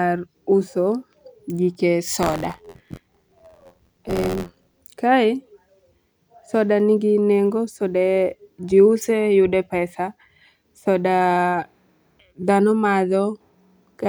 uso gike soda . Kae soda nigi nengo, soda jii use yude pesa . Soda dhano madho